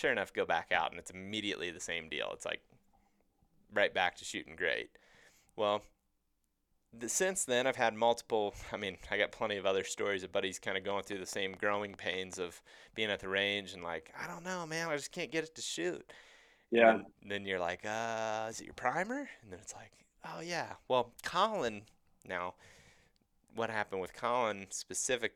Sure enough, go back out, and it's immediately the same deal. It's like right back to shooting great. Well, the, since then, I've had multiple. I mean, I got plenty of other stories of buddies kind of going through the same growing pains of being at the range and like, I don't know, man, I just can't get it to shoot. Yeah. And then you're like, uh, is it your primer? And then it's like, oh yeah. Well, Colin now what happened with Colin specifically